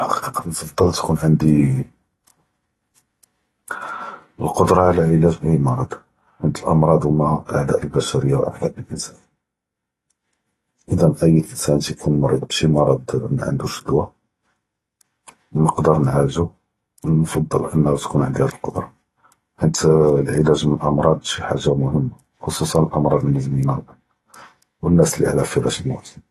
פַּאלְחַקִיקָה כַּנְפְדֶּל תְּכוּן עִנְדִי אֶלְקֻדְרָה עַלַא עִלָאג אִי מָרַד, חִית אֶלְאַמְרָאד הוּמָא אַעְדָאא אֶלְבַּשָרִיַּה וְאַעְדָאא אֶלְאִנְסָאן, אִלָא אַי אִנְסָאן תִיכּוּן מְרִיד בְּשִי מָרַד מַעְנְדוּש דְּוַא, נְקְדֶר נְעָאלְגוּ, וּנְפְדֶּל אַנַה תְּכוּן עִנְדִי הָאד אֶלְקֻדְרָה, חִית אֶלְעִלָאג מִן אֶלְאַמְרָאד שִי חָאגָ'ה מֻהִמָּה חֻצוּסָן אֶלְאַמְרָאד אֶלְמֻזְמִנָה.